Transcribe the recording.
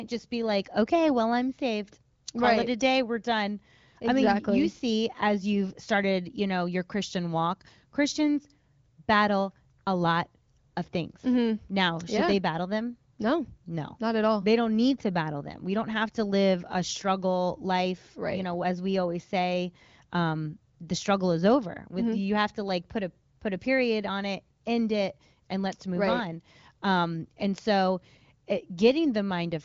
just be like, okay, well I'm saved, call right. it a day, we're done. Exactly. I mean, you see as you've started, you know, your Christian walk, Christians battle a lot of things. Mm-hmm. Now, should yeah. they battle them? No. No. Not at all. They don't need to battle them. We don't have to live a struggle life. Right. You know, as we always say, um, the struggle is over. With mm-hmm. you have to like put a put a period on it, end it, and let's move right. on. Um, and so, it, getting the mind of